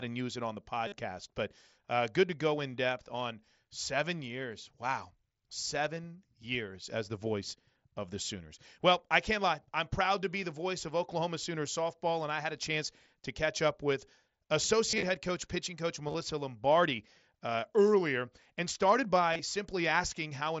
and use it on the podcast. But uh, good to go in depth on seven years. Wow, seven years as the voice of the Sooners. Well, I can't lie. I'm proud to be the voice of Oklahoma Sooners softball, and I had a chance to catch up with associate head coach, pitching coach Melyssa Lombardi uh, earlier and started by simply asking how